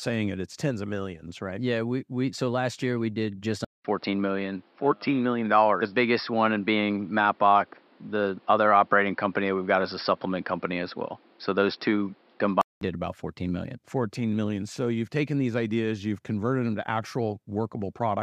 saying it, it's tens of millions, right? Yeah, we, we so last year we did just under 14 million. 14 million dollars. The biggest one and being Matbock the other operating company we've got is a supplement company as well. So those two combined did about 14 million. 14 million. So you've taken these ideas, you've converted them to actual workable products,